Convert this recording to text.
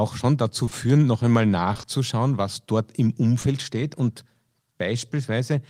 auch schon dazu führen, noch einmal nachzuschauen, was dort im Umfeld steht. Und beispielsweise